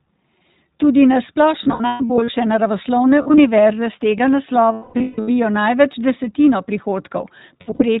Tudi na splošno najboljše naravoslovne univerze s tega naslova pridobijo največ desetino prihodkov, povprečje